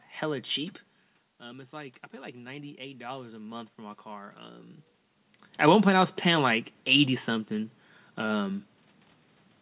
hella cheap. Um, it's like I pay like ninety eight dollars a month for my car. Um, at one point, I was paying like eighty something. Um,